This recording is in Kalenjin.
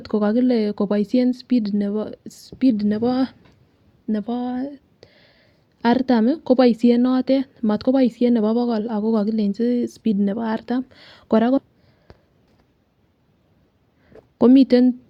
kotko kokile koboishen speed nebo speed nebo nebo artami koboishen notet motoboishen nebo bokol ako kokilenji speed nebo artam. Koraa komiten